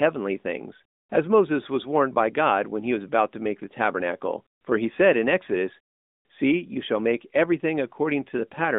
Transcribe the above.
heavenly things, as Moses was warned by God when he was about to make the tabernacle. For he said in Exodus, See, you shall make everything according to the pattern